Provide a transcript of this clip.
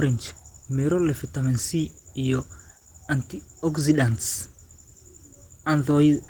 Orange: Miro leh fiitamiin C iyo antioxidants